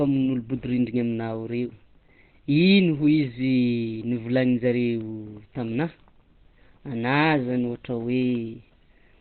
mpifanolobodirindrina aminao reo ino hoy izy novolanjareo taminah, ana zany ohatra hoe